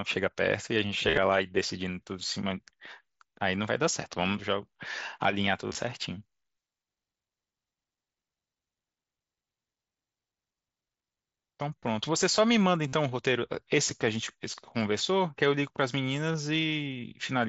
chega perto e a gente chega lá e decidindo tudo em cima. Aí não vai dar certo. Vamos já alinhar tudo certinho. Então pronto. Você só me manda então o roteiro, esse que a gente esse que conversou, que aí eu ligo pras meninas e finalizo